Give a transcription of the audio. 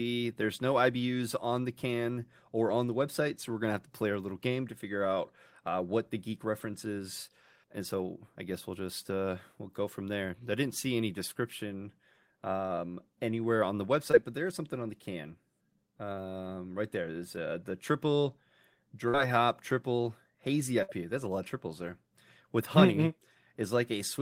There's no IBUs on the can or on the website, so we're gonna have to play our little game to figure out uh, what the geek reference is. And so I guess we'll just uh, we'll go from there. I didn't see any description um, anywhere on the website, but there is something on the can. Um, right there is uh, the triple dry hop triple hazy IPA. That's a lot of triples there. With honey is like a swift